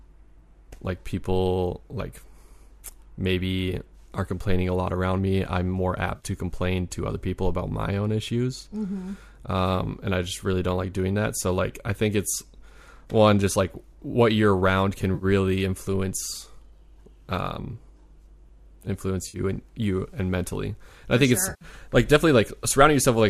like people like maybe are complaining a lot around me, I'm more apt to complain to other people about my own issues. Mm-hmm. Um, and I just really don't like doing that. So, like, I think it's one, just like what you're around can really influence. Um, influence you and you and mentally. And I think sure. like definitely like surrounding yourself with like